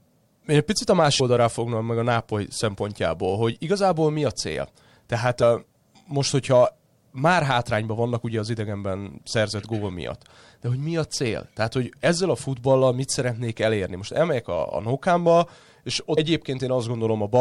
én egy picit a másik oldalra fognom meg a Nápoly szempontjából, hogy igazából mi a cél. Tehát uh, most, hogyha már hátrányban vannak ugye az idegenben szerzett gól miatt. De hogy mi a cél? Tehát, hogy ezzel a futballal mit szeretnék elérni? Most elmegyek a, a Nókámba, és ott egyébként én azt gondolom, a